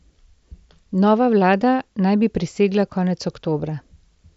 Nova vlada naj bi prisegla konec oktobra.